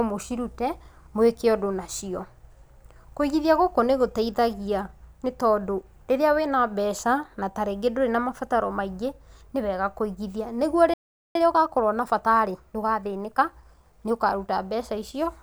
mũcirute, mwĩke ũndũ nacio. Kũigithia gũku nĩ gũteithagia nĩ tondũ, rĩrĩa wena mbeca, na ta rĩngĩ ndũrĩ na mabataro maingĩ, nĩ wega kũigithia. Nĩguo rĩrĩa ũgakorwo na bata rĩ, ndũgathĩnĩka. Nĩ ũkaruta mbeca icio,